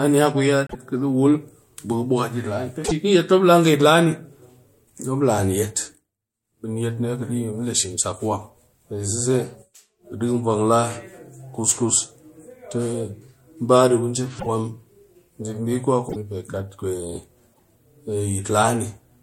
ani kwa ya de wul be kɨ but yit lani kat mop lang kɨ yit lani be ɗi laniyet bɨ niyet yem le she-shak ɗɨ wuam pe sɨse ɗe vwang lani kus-kus tɨ ba ɗi ku bi kubis kini pe kat kwe yit lani